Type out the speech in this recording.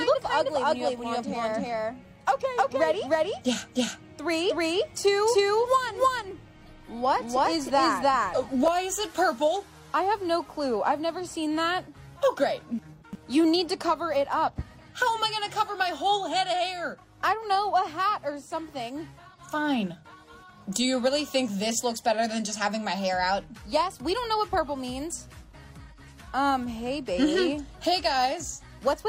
You look kind of ugly when you have blonde hair. Okay, ready? Yeah. Three, two, one. What is that? Uh, why is it purple? I have no clue. I've never seen that. Oh, great. You need to cover it up. How am I going to cover my whole head of hair? I don't know, a hat or something. Fine. Do you really think this looks better than just having my hair out? Yes, we don't know what purple means. Um, hey, mm-hmm. baby. hey, guys. What's